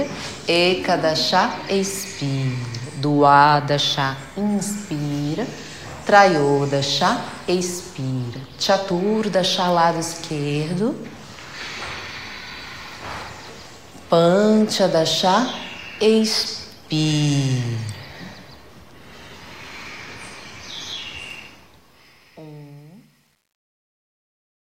eka dasha expira, doada, chá, inspira. Traioda, chá, expira. Chatur, deixar lado esquerdo e expira. Um,